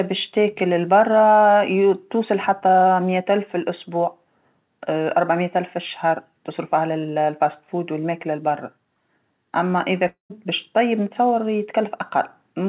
باش تاكل البرا ي- توصل حتى مية الف في الأسبوع، أربعميتلف في الشهر، تصرف على ال- الأكل السريع والماكله البرا، أما إذا كنت باش تطيب نتصور يتكلف أقل،